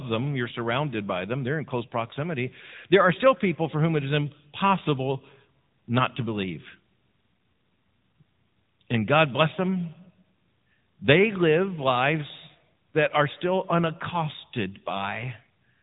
them, you're surrounded by them, they're in close proximity. There are still people for whom it is impossible not to believe and God bless them, they live lives that are still unaccosted by